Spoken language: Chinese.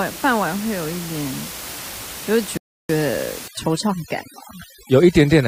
完办完会有一点，就是觉得惆怅感吗？有一点点